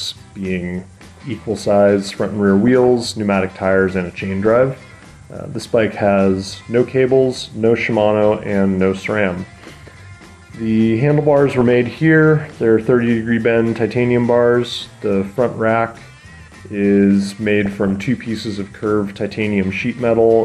being equal size front and rear wheels, pneumatic tires, and a chain drive. Uh, this bike has no cables, no Shimano, and no SRAM. The handlebars were made here. They're 30 degree bend titanium bars. The front rack is made from two pieces of curved titanium sheet metal